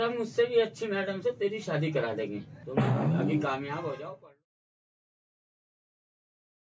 हम उससे भी अच्छी मैडम से तेरी शादी करा देंगे तुम अभी कामयाब हो जाओ पढ़ लो लिख लो उसके बाद में भी शादी कराएंगे